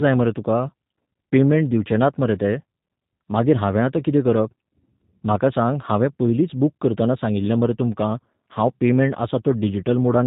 जाय मरे तुका? पेमेंट दिवचे नात मरे ते? मागीर हांवें आतां कितें करप? म्हाका सांग, हांवें पयलींच बूक करताना सांगिल्लें मरे तुमकां, हांव पेमेंट आसा तो डिजीटल मोडान